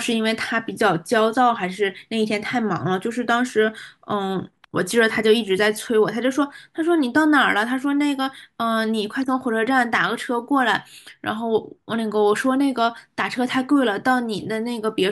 是因为他比较焦躁，还是那一天太忙了。就是当时，嗯，我记着他就一直在催我，他就说，他说你到哪儿了？他说那个，嗯，你快从火车站打个车过来。然后我我那个我说那个打车太贵了，到你的那个别